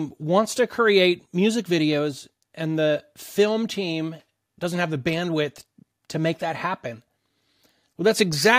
wants to create music videos and the film team doesn't have the bandwidth to make that happen? Well, that's exactly